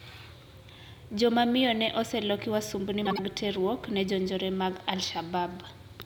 Joma miyo ne oseloki wasumbni mag terruok ne jonjore mag Al-shabab.